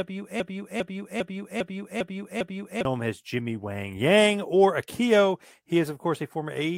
know him as Jimmy Wang Yang or Akio. He is, of course, a former